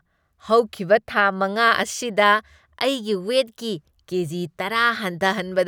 ꯍꯧꯈꯤꯕ ꯊꯥ ꯃꯉꯥ ꯑꯁꯤꯗ ꯑꯩꯒꯤ ꯋꯦꯠꯀꯤ ꯀꯦꯖꯤ ꯇꯔꯥ ꯍꯟꯊꯍꯟꯕꯗ